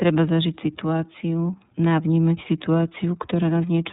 treba zažiť situáciu, navnímať situáciu, ktorá nás niečo